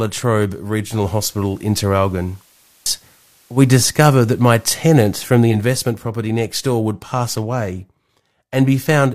Latrobe Regional Hospital in Traralgon. We discovered that my tenant from the investment property next door would pass away and be found